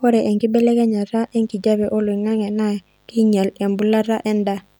ore enkibelekenyataenkijape oloingangi naa keinyel embulata endaa